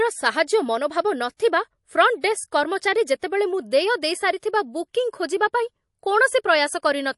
ସାହାଯ୍ୟ ମନୋଭାବ ନଥିବା ଫ୍ରଣ୍ଟ ଡେସ୍କ କର୍ମଚାରୀ ଯେତେବେଳେ ମୁଁ ଦେୟ ଦେଇସାରିଥିବା ବୁକିଂ ଖୋଜିବାପାଇଁ କୌଣସି ପ୍ରୟାସ କରିନଥିଲେ,